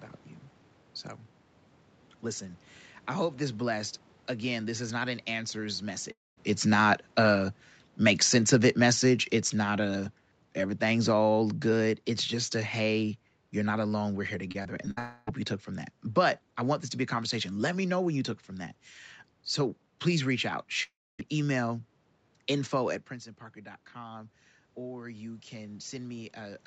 about you. So, listen, I hope this blessed. Again, this is not an answers message. It's not a make sense of it message. It's not a everything's all good. It's just a hey, you're not alone. We're here together. And that's hope you took from that. But I want this to be a conversation. Let me know what you took from that. So please reach out. Shoot email, info at princetonparker.com, or you can send me a, a DM